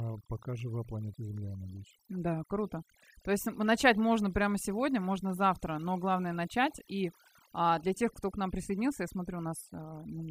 А, пока живая планета Земля, я надеюсь. Да, круто. То есть начать можно прямо сегодня, можно завтра, но главное начать. И а, для тех, кто к нам присоединился, я смотрю, у нас э, э, а,